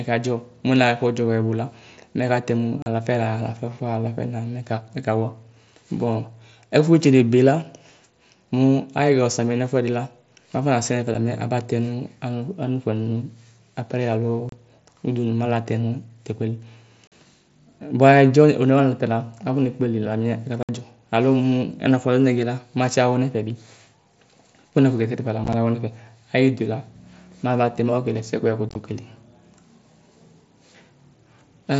ɛkadʒɔ. Muɛnaduɔdʒɔ lɛlula mɛkatɛ mu alafɛla, alafɛfua, alafɛna mɛka mɛkawɔ. Bɔ ɛfuwitsede beela, muu ayɔsamie nɛfuɛdila, mafɔnasɛ nefɛla mabatɛ nu anufuɛ nudunu ataya aloo udunu malaatɛ nu tɛkuɛli. Bua ɛdiɛ onewata la afo nekpeli la mɛ masɛdʒɔ. Alo mu ɛnafɔnɔludi n'ɛgɛ la matsiawɔ nɛfɛbi, kɛnafo keleɛsɛdiɛ yakutuokele.